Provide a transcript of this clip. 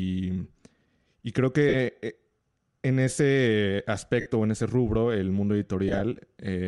y, creo que eh, en ese aspecto o en ese rubro, el mundo editorial, eh,